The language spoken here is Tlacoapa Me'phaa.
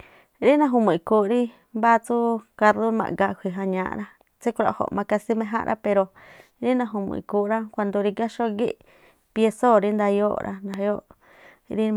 Rí najumu̱ꞌ ikhúú rí tsú mabáá kárú ma̱ꞌga a̱khui̱ jañáá rá, tsíkhrua̱ꞌjo̱ꞌ má kásí méjánꞌ rá pero ri naju̱mu̱ꞌ ikhúún rá kuando rígá xógíꞌ piesóo̱ rí ndayóo̱ꞌ rá, ndayóo̱ꞌ rí